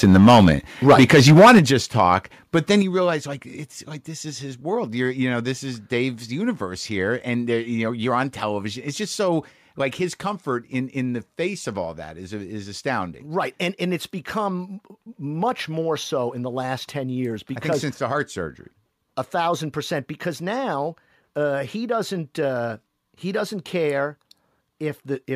in the moment, right? Because you want to just talk, but then you realize like it's like this is his world. You're you know this is Dave's universe here, and you know you're on television. It's just so like his comfort in in the face of all that is is astounding. Right, and and it's become much more so in the last ten years because since the heart surgery, a thousand percent. Because now uh, he doesn't uh, he doesn't care if the if